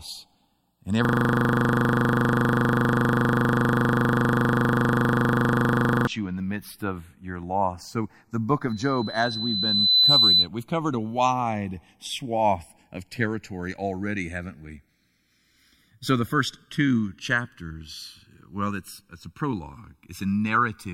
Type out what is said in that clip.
and you in the midst of your loss. So, the book of Job, as we've been covering it, we've covered a wide swath of territory already, haven't we? So the first two chapters, well, it's, it's a prologue, it's a narrative